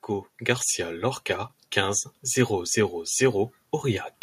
Garcia Lorca, quinze, zéro zéro zéro, Aurillac